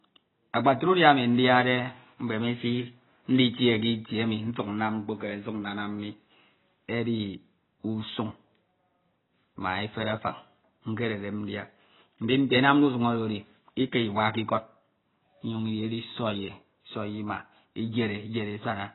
Akpatre udia emi ndiade mbemisi nditie ke itie emi nsuk nnamde mkpo eke, nsuk nnamde mkpo eke, nsuk nnanam mi edi usuñ ma efere afán ke ndia. Ndin nte enamde usañ oro edi uka uka ke ikọd unyuñ udi edisoi e usai uma eyed asana,